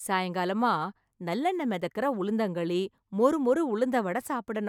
சாயங்காலமா நல்லெண்ணெய் மிதக்குற உளுந்தங்களி, மொறு மொறு உளுந்த வடை சாப்பிடணும்.